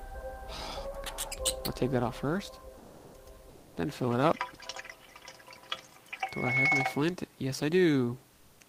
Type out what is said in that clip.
Oh my god. I'll take that off first. Then fill it up. Do I have my flint? Yes, I do.